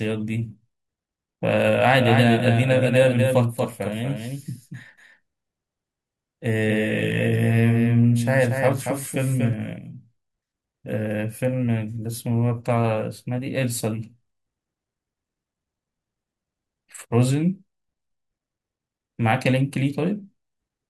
دي فعادي أدينا أدينا أدينا بنفكر فاهماني إيه، مش عارف عاوز أشوف فيلم آه، فيلم اللي اسمه هو بتاع اسمها دي إلسا دي فروزن معاك لينك ليه طيب